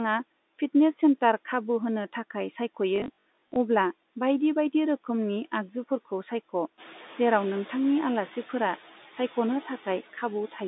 Fitness centre खाबु होनो थाखाय सायख'यो, अब्ला बायदि बायदि रोखोमनि आगजुफोरखौ सायख' जेराव नोथांनि आलासिफोरा सायख'नो थाखाय खाबु थायो।